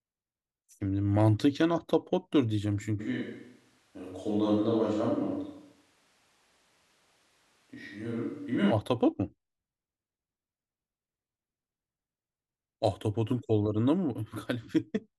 Şimdi mantıken ahtapottur diyeceğim çünkü yani kollarında bacağım vardı. Düşünüyorum. Bilmiyorum ahtapot mu? Ahtapotun kollarında mı kalbi?